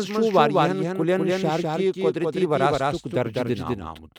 منٛز چُھ واریاہن کُلیٚن شہرٕ کہِ قۄدرٔتی وَراثتُک درجہٕ دِنہٕ آمُت۔